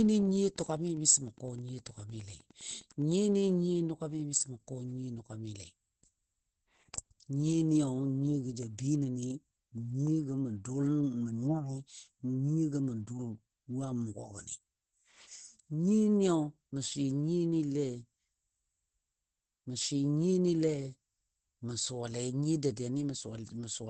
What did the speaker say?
nyiyo tugami miso mə kɔ nyiyo tugamile, nyiyoni, nyiyo nugami miso mə kɔ nyiyo nugamile. Nyiyoniyo nyiyogɔ ja bəi nənɨ, nyiyogɔ mə dʊl mə nyai, nyiyogɔ mə dʊl wo a mʊgɔ gənɨ. Nyiyoni, mə swɨ nyiyonile mə swɨ nyiyonile mə suwalei nyiyo dadyani ma suwale mə